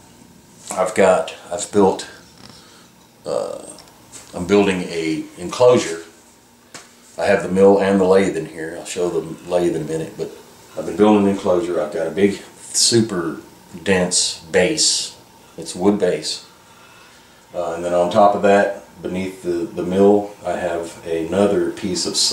I've got, I've built, uh, I'm building a enclosure. I have the mill and the lathe in here. I'll show the lathe in a minute, but I've been building an enclosure. I've got a big, super dense base. It's wood base. Uh, and then on top of that, beneath the, the mill, I have another piece of